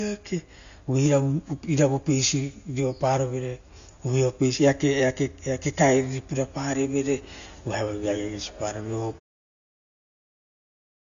eake iravu apesi reo parovere oo apeisi eake. Kaeriro puraparevere ra reivvira ageagesiparavere eisi ora